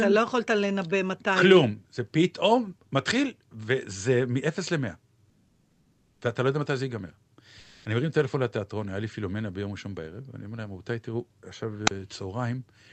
אתה לא יכולת לנבא מתי... כלום. זה פתאום מתחיל, וזה מ-0 ל-100. ואתה לא יודע מתי זה ייגמר. אני מרים טלפון לתיאטרון, היה לי פילומנה ביום ראשון בערב, ואני אומר להם, רבותיי, תראו, עכשיו אה, צהריים,